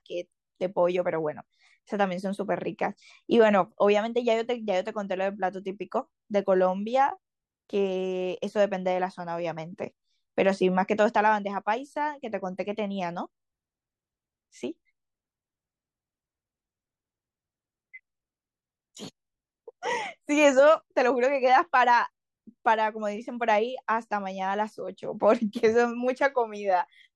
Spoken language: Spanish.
que de pollo, pero bueno, esas también son súper ricas. Y bueno, obviamente ya yo te, ya yo te conté lo del plato típico de Colombia, que eso depende de la zona, obviamente. Pero sí, más que todo está la bandeja paisa, que te conté que tenía, ¿no? Sí. Sí, eso te lo juro que quedas para, para, como dicen por ahí, hasta mañana a las 8 porque eso es mucha comida.